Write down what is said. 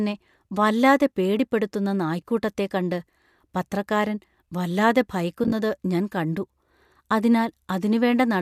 തന്നെ വല്ലാതെ പേടിപ്പെടുത്തുന്ന നായ്ക്കൂട്ടത്തെ കണ്ട് പത്രക്കാരൻ വല്ലാതെ ഭയക്കുന്നത് ഞാൻ കണ്ടു. അതിനാൽ അതിനുവേണ്ട